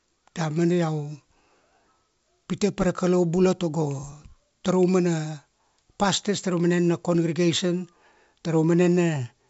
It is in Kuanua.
Damana iau pite pa ra Kalau bula tago, tara umana pastors tara umana enena congregation, tara mana enena